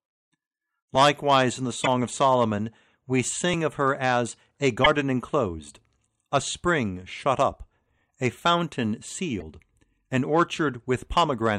Likewise, in the Song of Solomon, we sing of her as a garden enclosed, a spring shut up, a fountain sealed, an orchard with pomegranates